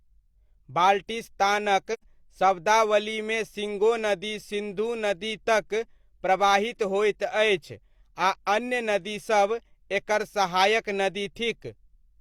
बाल्टिस्तानक शब्दावलीमे शिङ्गो नदी सिन्धु नदी तक प्रवाहित होइत अछि आ अन्य नदीसब एकर सहायक नदी थिक।